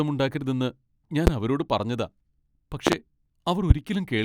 ശബ്ദമുണ്ടാക്കരുതെന്ന് ഞാൻ അവരോട് പറഞ്ഞതാ, പക്ഷേ അവർ ഒരിക്കലും